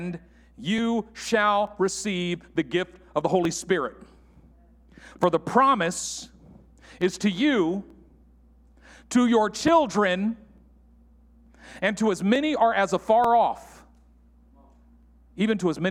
you shall receive the gift of the Holy Spirit. For the promise is to you, to your children, and to as many are as afar off, even to as many